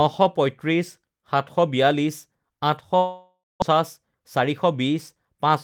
নশ পঁয়ত্ৰিছ, সাতশ বিয়াল্লিছ, আঠশ ঊনপঞ্চাছ, চাৰিশ বিছ, পাঁচশ